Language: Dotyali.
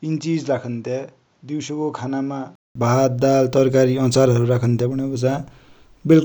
इन चिज राख्नन्थ्या । दिउसो को खाना माइ भात, दाल, तरकारि, अचार हरु राखन्थ्या। अनि बेलुका